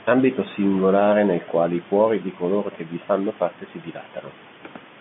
Ambito singolare nel quale i cuori di coloro che vi fanno parte si dilatano.